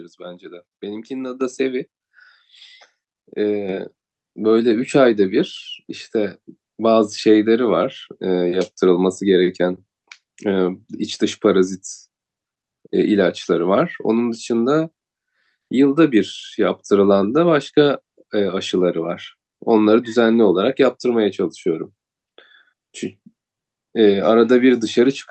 bence de. Benimkinin adı da Sevi. Ee, böyle üç ayda bir işte bazı şeyleri var e, yaptırılması gereken. Ee, iç dış parazit e, ilaçları var. Onun dışında yılda bir yaptırılan da başka e, aşıları var. Onları düzenli olarak yaptırmaya çalışıyorum. Çünkü, e, arada bir dışarı